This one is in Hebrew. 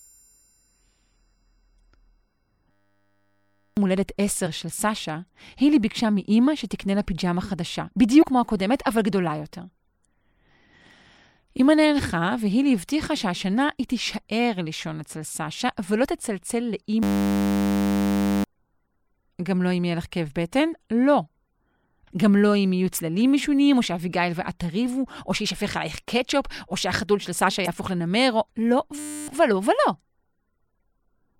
הולדת עשר של סשה, הילי ביקשה מאימא שתקנה לה פיג'מה חדשה, בדיוק כמו הקודמת, אבל גדולה יותר. אימא נערכה, והילי הבטיחה שהשנה היא תישאר לישון אצל סשה, ולא תצלצל לאימא גם לא אם יהיה לך כאב בטן? לא, גם לא אם יהיו צללים משונים, או שאביגיל ואת תריבו, או שישפך עלייך קטשופ, או שהחתול של סשה יהפוך לנמר, או לא ולא ולא.